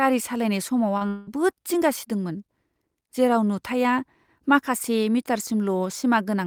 गारि सालायनाय समाव आं जोबोद जिंगा सिदोंमोन, जेराव नुथाइया माखासे मिटारसिमल' सिमागोनांमोन।